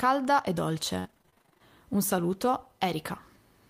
calda e dolce. Un saluto, Erika.